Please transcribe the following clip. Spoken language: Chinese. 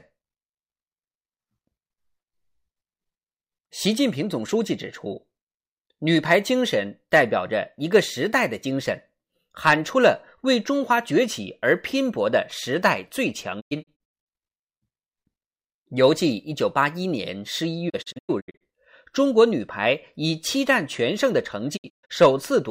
习近平总书记指出，女排精神代表着一个时代的精神。喊出了为中华崛起而拼搏的时代最强音。游记一九八一年十一月十六日，中国女排以七战全胜的成绩首次夺